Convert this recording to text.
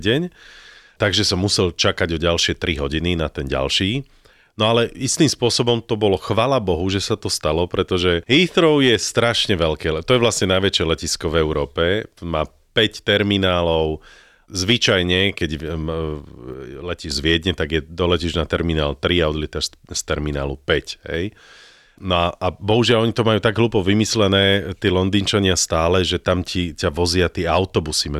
Takže som musel čakať o ďalšie 3 hodiny na ten ďalší. No ale istým spôsobom to bolo chvala Bohu, že sa to stalo, pretože Heathrow je strašne veľké. To je vlastne najväčšie letisko v Európe. Má 5 terminálov. Zvyčajne, keď e, e, letíš z Viedne, tak je, doletíš na terminál 3 a odlietaš z terminálu 5. Hej. No a, a bohužiaľ oni to majú tak hlupo vymyslené, tí Londýnčania stále, že tam ti, ťa vozia tí autobusy